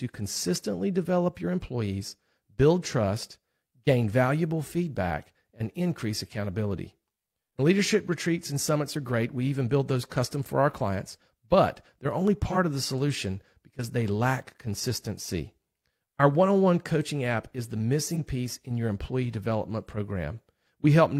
consistently develop your employees, build trust, gain valuable feedback, and increase accountability. Leadership retreats and summits are great. We even build those custom for our clients, but they're only part of the solution because they lack consistency. Our one on one coaching app is the missing piece in your employee development program. We help